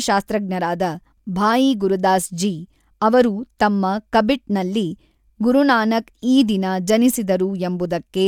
ಧರ್ಮಶಾಸ್ತ್ರಜ್ಞರಾದ, ಭಾಯಿ ಗುರುದಾಸ್ ಜಿ, ಅವರು ತಮ್ಮ ಕಬಿಟ್‌ನಲ್ಲಿ ಗುರುನಾನಕ್ ಈ ದಿನ ಜನಿಸಿದರು ಎಂಬುದಕ್ಕೆ